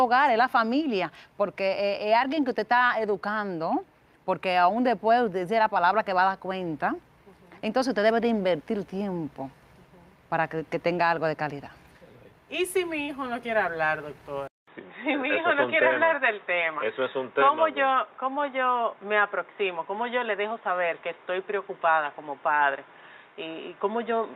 hogar, es la familia, porque eh, eh, es alguien que usted está educando, porque aún después dice la palabra que va a dar cuenta, entonces usted debe de invertir tiempo para que tenga algo de calidad. ¿Y si mi hijo no quiere hablar, doctora? Si mi hijo no quiere hablar del tema. Eso es un tema. ¿Cómo yo, ¿Cómo yo me aproximo? ¿Cómo yo le dejo saber que estoy preocupada como padre? ¿Y, y cómo yo le